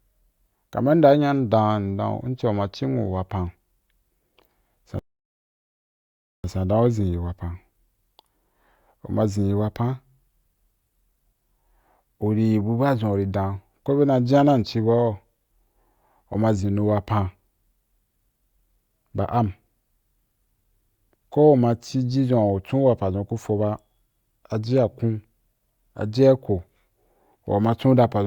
kaman yenda a hín a ndan dan in ci a u ma ci nwu wapan sansan dan u zinyi wa pan u ma zinyi wapan uri yi bu ba zun a uri dan ko be dan jinya na mci ba’u u ma zia nu wapan ba ama ko u ma ci ji zu u chon wa pazun ku fo ba aji ya kun ajiya iko wa u ma chon dan pa